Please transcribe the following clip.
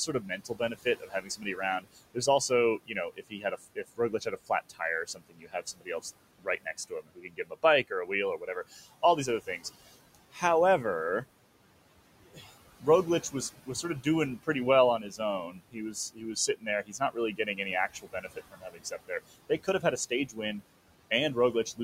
sort of mental benefit of having somebody around. There's also, you know, if he had a if Roglic had a flat tire or something, you have somebody else right next to him who can give him a bike or a wheel or whatever. All these other things. However, Roglic was was sort of doing pretty well on his own. He was he was sitting there. He's not really getting any actual benefit from having Sepp there. They could have had a stage win and Roglic